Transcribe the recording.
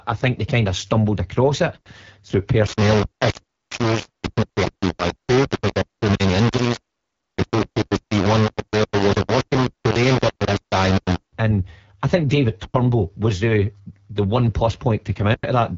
I think they kind of stumbled across it through personnel issues. They couldn't play a 3 5 2 because they had so many injuries. The 4 2 3 1 as well wasn't working. So they end up with this diamond. And I think David Turnbull was the, the one plus point to come out of that